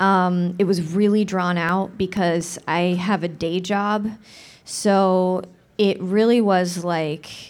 Um, it was really drawn out because I have a day job, so it really was like,